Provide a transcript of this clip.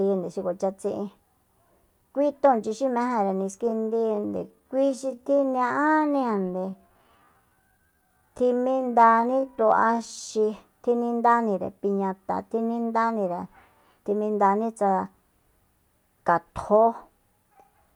xi kuacha tsi'in kui tonchi xi mejere niskinde kui xi tjiña'ánijande tjimindaní tu axi tjinindanire piñata tjinindanire tjimindani tsa katjó